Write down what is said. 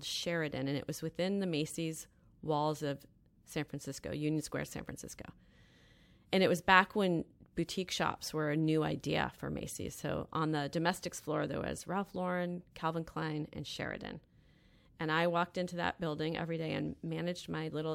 Sheridan, and it was within the Macy's walls of San Francisco, Union Square, San Francisco. And it was back when boutique shops were a new idea for Macy's. So on the domestics floor, there was Ralph Lauren, Calvin Klein, and Sheridan. And I walked into that building every day and managed my little